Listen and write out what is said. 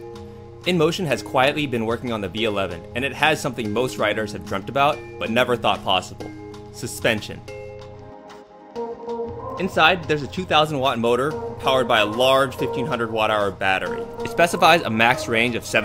InMotion has quietly been working on the V11, and it has something most riders have dreamt about but never thought possible suspension. Inside, there's a 2000 watt motor powered by a large 1500 watt hour battery. It specifies a max range of 70